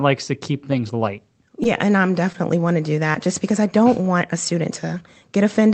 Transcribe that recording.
likes to keep things light? Yeah, and I'm definitely want to do that just because I don't want a student to get offended.